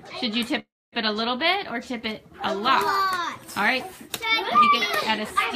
Should you tip it a little bit or tip it a, a lot? lot? All right. You get at a